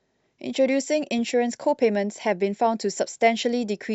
introducing insurance co payments have been found to substantially decrease